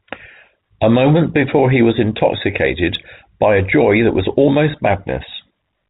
A moment before he was intoxicated by a joy that was almost madness.